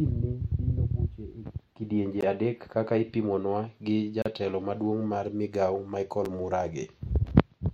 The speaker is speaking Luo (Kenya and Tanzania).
ni dino buche e kidienje adek kaka ipimonwa gi jatelo maduong` mar migao Michael Murage.